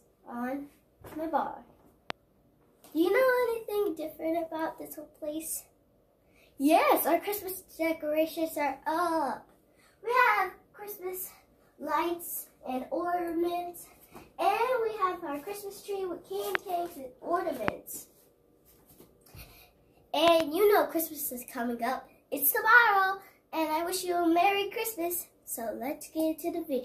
on my bar. Do you know anything different about this whole place? Yes, our Christmas decorations are up. We have Christmas lights and ornaments. And we have our Christmas tree with candy cakes and ornaments. And you know Christmas is coming up. It's tomorrow, and I wish you a Merry Christmas. So let's get into the